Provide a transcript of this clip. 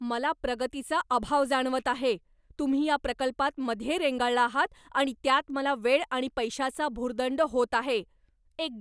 मला प्रगतीचा अभाव जाणवत आहे. तुम्ही या प्रकल्पांत मध्ये रेंगाळला आहात आणि त्यात मला वेळ आणि पैशाचा भुर्दंड होत आहे, एक